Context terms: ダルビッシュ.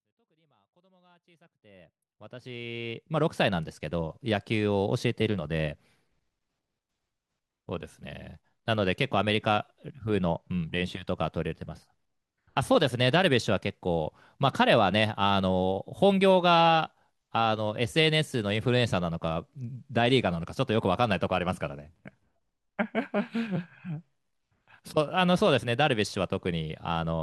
すね。特に今、子供が小さくて、私、まあ、6歳なんですけど、野球を教えているので、そうですね。なので、結構アメリカ風の、うん、練習とか取り入れてます。あ、そうですね。ダルビッシュは結構、まあ彼はね、あの、本業が、あの、SNS のインフルエンサーなのか、大リーガーなのか、ちょっとよくわかんないとこありますからね。そう、あの、そうですね。ダルビッシュは特に、あ